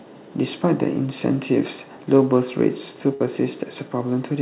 despite the incentives low birth rates still persist as A problem today